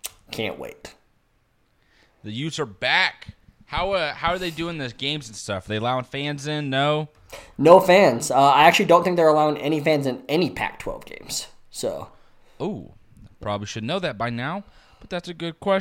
can't wait. The Utes are back. How uh, how are they doing this games and stuff? Are they allowing fans in? No. No fans. Uh, I actually don't think they're allowing any fans in any Pac-12 games. So. Oh, probably should know that by now, but that's a good question